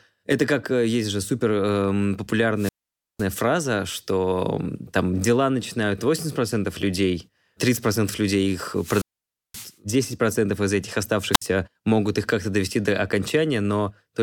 это как э, есть же супер эм, популярная фраза, что там дела начинают 80% людей, 30% людей их 10% из этих оставшихся могут их как-то довести до окончания, но